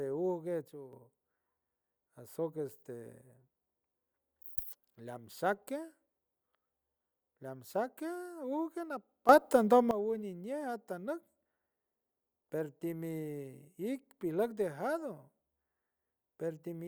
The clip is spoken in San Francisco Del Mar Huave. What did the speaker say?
de ujg chuj, asok este leam sak keaj, leam sak keaj ujgue najpata ando mawin iñiej atanuk, pertemiti ik piler dejado, pertimiti